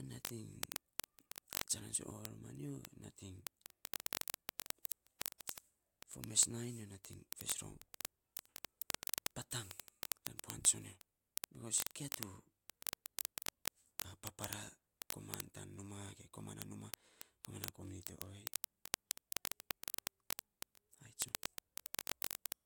nating chalens ovei romanyo nating fo mes nainy nyo nating feis rou patang tan puan tsonyo. Bikos kia tu papara koman tan numaa ge koman na numaa koman na kominiti ovei, ai tsun.